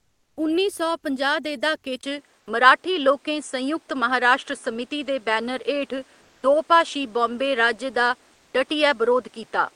उन्नी सौ पंजाह्‌ दे द्हाके च, मराठी लोकें संयुक्त महाराश्ट्र समिति दे बैनर हेठ दोभाशी बाम्बे राज्य दा डटियै बरोध कीता।